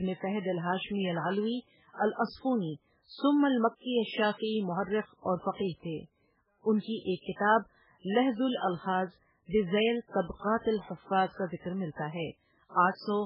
ابن فهد الهاشمي العلويّ الاصفوني ثم المكيّ الشافعي مؤرخ اور فقیہ تھے ان کی ایک کتاب لحظ الألحاظ بذيل طبقات الحفاظ کا ذکر ملتا ہے آٹھ سو